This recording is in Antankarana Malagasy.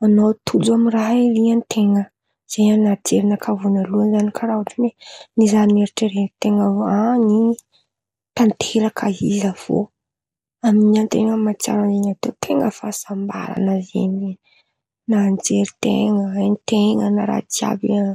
an̈ao tojo amy raha irian-ten̈a. Zay